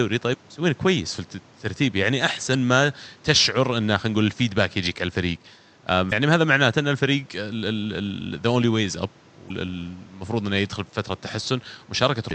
الدوري طيب مسوين كويس في الترتيب يعني احسن ما تشعر انه خلينا نقول الفيدباك يجيك على الفريق فيعني هذا معناته ان الفريق ذا اونلي ويز اب والمفروض انه يدخل في فتره تحسن مشاركه يا